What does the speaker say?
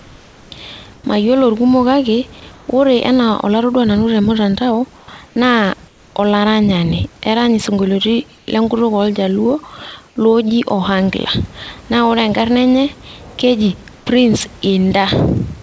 mayiolo ilkumok kake woore anaa olataduaa temtandao naa olaranyani, erany isionkolioni lenkutuk oljaluo looji ohangler naa keji enkarna enye Chris hinter